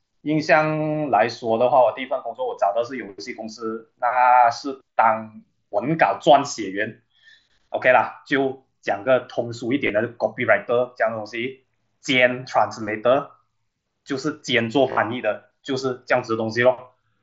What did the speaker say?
印象来说的话，我第一份工作我找的是游戏公司，那是当文稿撰写员，OK 啦，就讲个通俗一点的 copywriter 这样的东西，兼 translator 就是兼做翻译的，就是这样子的东西咯，